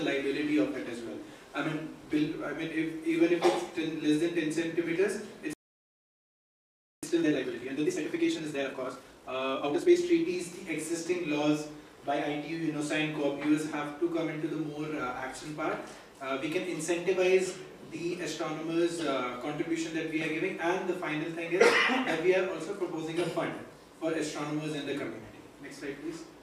liability of it as well. I mean, I mean, if, even if it's ten, less than 10 centimeters, it's still their liability. And then the certification is there, of course. Uh, outer space treaties, the existing laws by ITU, UNOSA, and COP, have to come into the more uh, action part. Uh, we can incentivize the astronomers' uh, contribution that we are giving. And the final thing is that we are also proposing a fund for astronomers in the community. Next slide, please.